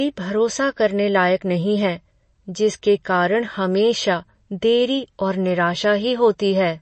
भरोसा करने लायक नहीं है, जिसके कारण हमेशा देरी और निराशा ही होती है।